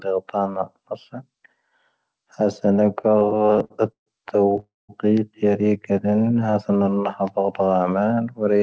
ⵇⵉⵎⴰⵏ.